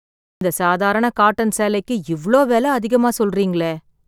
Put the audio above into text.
இந்த சாதாரண காட்டன் சேலைக்கு, இவ்ளோ வெல அதிகமா சொல்றீங்களே...